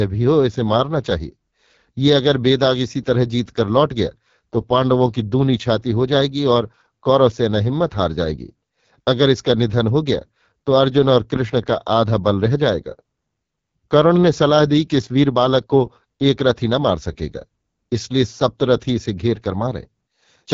भी हो इसे मारना चाहिए ये अगर बेदाग इसी तरह जीत कर लौट गया तो पांडवों की दूनी छाती हो जाएगी और कौरव सेना हिम्मत हार जाएगी अगर इसका निधन हो गया तो अर्जुन और कृष्ण का आधा बल रह जाएगा करुण ने सलाह दी कि इस वीर बालक को एक रथी न मार सकेगा इसलिए सप्तरथी इसे घेर कर मारे